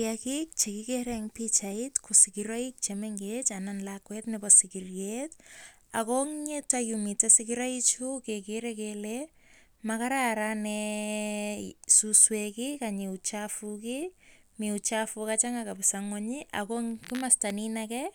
Kiagik chekigere eng pikchait ko sigiroik chemengech anan ko lakwet nebo sigiryet. Ako eng yetayu mitei sigiroik chotok kegere. Komakararan suswek Ako kanyi uchafuk kachan' ga kabisa ingweny Ako komosta nin age